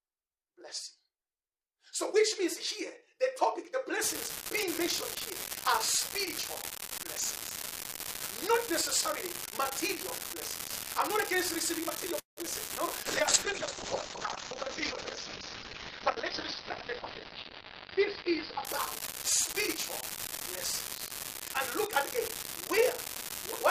blessing. So, which means here, the topic, the blessings being mentioned here are spiritual blessings. Not necessarily material blessings. I'm not against receiving material blessings. No, there are scriptures to quote for that, for material blessings. But let's respect the context here. This is about spiritual blessings. And look at again, where, what is the